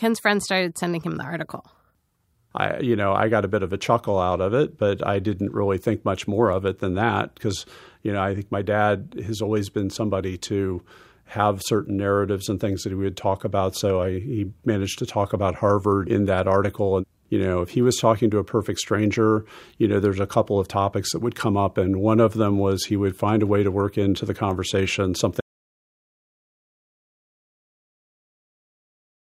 Ken's friends started sending him the article. I, you know, I got a bit of a chuckle out of it, but I didn't really think much more of it than that because, you know, I think my dad has always been somebody to have certain narratives and things that he would talk about. So I, he managed to talk about Harvard in that article. And you know, if he was talking to a perfect stranger, you know, there's a couple of topics that would come up, and one of them was he would find a way to work into the conversation something